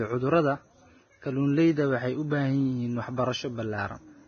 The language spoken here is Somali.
cudurrada, kalunleydha waxay u baahan yihiin waxbarasho ballaaran.